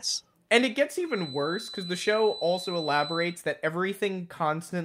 And it gets even worse because the show also elaborates that everything constantly